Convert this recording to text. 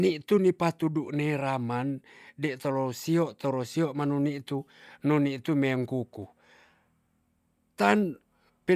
nitu mi patudu neraman dei tolo sio toro sio manu nitu nun nitu meon kuku. tan pena